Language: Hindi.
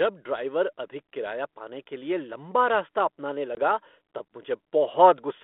जब ड्राइवर अधिक किराया पाने के लिए लंबा रास्ता अपनाने लगा तब मुझे बहुत गुस्सा